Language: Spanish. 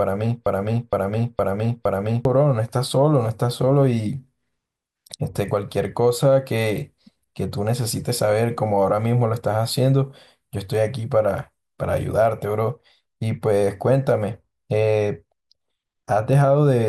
para mí. bro, no estás solo, no estás solo y este, cualquier cosa que, que tú necesites saber, como ahora mismo lo estás haciendo, yo estoy aquí para, para ayudarte, bro. Y pues cuéntame, eh, Has dejado de,